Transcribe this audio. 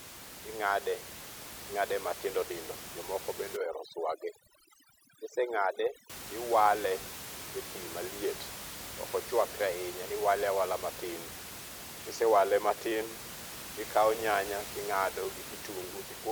to ing'ade, ing'ade matindo matindo. Jomoko bende ohero swage. Ka iseng'ade to iwale e pi maliet. Ok ochwakre ahinya. En iwale awala matin. Ka ise wale matin to ikawo nyanya to ing'ado gi kitungu. To ikuongo